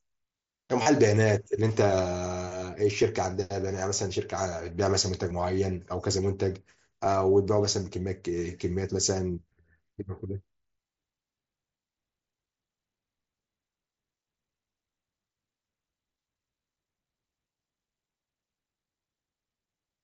كمحلل بيانات اللي انت ايه الشركه عندها بيانات يعني مثلا شركه ع- بتبيع مثلا منتج معين او كذا منتج او بتبيعوا مثلا بكميات كميات مثلا